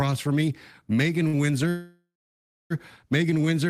across from me, Megan Windsor. Megan Windsor